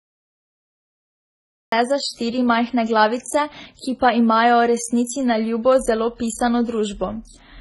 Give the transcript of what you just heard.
le za štiri majhne glavice, ki pa imajo, resnici na ljubo, zelo pisano družbo.